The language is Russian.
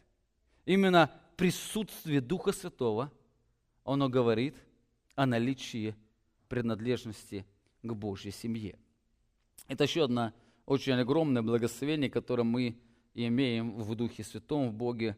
Именно присутствии Духа Святого оно говорит о наличии принадлежности к Божьей семье. Это еще одно очень огромное благословение, которое мы имеем в Духе Святом, в Боге.